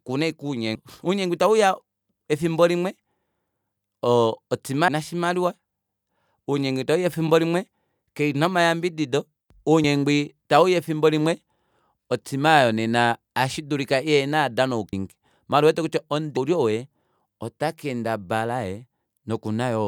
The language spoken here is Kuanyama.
okuna ashike ounyengwi ounyengwi tawuuya efimbo limwe o team kaina oshimaliwa ounyengwi tawuuya efimbo limwe kaina omayambidido ounyengwi tawuuya efimbo limwe o team aayo nena ohashidulika ihena ovadanauki dingi maala ouwete kutya omudeuli ou otakendabala nokuna yoo